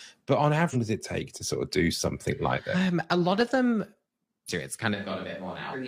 But on average, does it take to sort of do something like Um, a lot of them to, it's kind of got a bit more now, really